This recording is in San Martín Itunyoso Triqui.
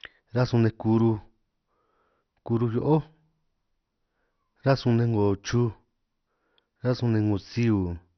ránj sun nej kuruj kuruj hio'ój ránj sun nej 'ngo chuj, ránj sun nej 'ngo siu